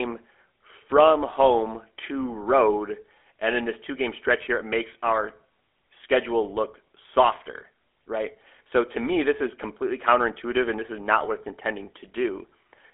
from home to road. And in this two game stretch here, it makes our schedule look softer, right? So to me, this is completely counterintuitive, and this is not what it's intending to do.